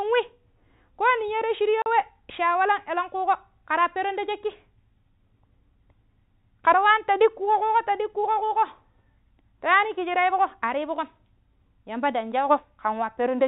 we ko ninya̱re shiryewai sha walam elankuƙo ƙara peron ta cakki, ƙara wani ta ɗikiko ƙuƙo ta dikiko ƙuƙo ta ywani kiji reƙuƙo arevuƙom yamba ndang shauƙo ƙen wa peron ta